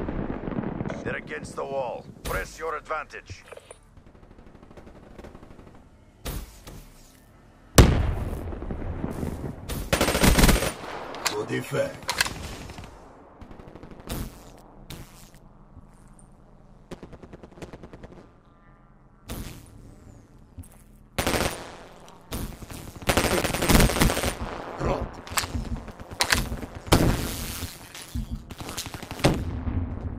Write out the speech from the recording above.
against the wall. Press your advantage. Good effect.